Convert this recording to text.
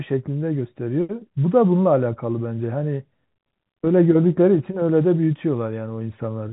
şeklinde gösteriyor. Bu da bununla alakalı bence. Hani öyle gördükleri için öyle de büyütüyorlar yani o insanları.